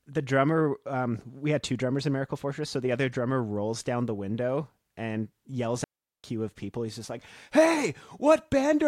the drummer, um, we had two drummers in Miracle Fortress. So the other drummer rolls down the window and yells queue of people. He's just like, hey, what band are